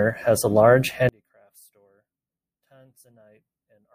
has a large handicrafts store, Tanzanite, and art